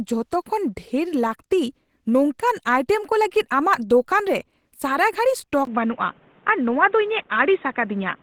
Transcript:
ᱡᱚᱛᱚᱠᱷᱚᱱ ᱰᱷᱮᱨ ᱞᱟᱹᱠᱛᱤ ᱱᱚᱝᱠᱟᱱ ᱟᱭᱴᱮᱢ ᱠᱚ ᱞᱟᱹᱜᱤᱫ ᱟᱢᱟᱜ ᱫᱳᱠᱟᱱ ᱨᱮ ᱥᱟᱨᱟ ᱜᱷᱟᱹᱲᱤ ᱥᱴᱚᱠ ᱵᱟᱱᱩᱜᱼᱟ ᱟᱨ ᱱᱚᱶᱟ ᱫᱚ ᱤᱧᱮ ᱟᱹᱲᱤᱥ ᱟᱠᱟᱫᱤᱧᱟ ᱾